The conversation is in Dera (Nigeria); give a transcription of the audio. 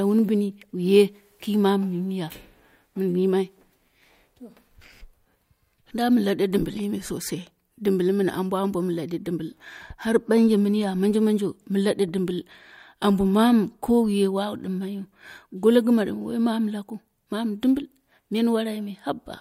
wun bɨni wuye ki mama mɨ mɨn ya mɨn yimai, to da mɨ lade ɗɨmbi tii me sosai ɗimbɨl mɨn ambo ambo mɨ lade dɨmbu, ɓanje min ya manjo manjo mɨ ladɛ dɨmbɨt ambo mana ko wu ye waru ɗimmaiu, golo gima ɗɨm woi mamuu mamu dɨmbɨl, men warai me haba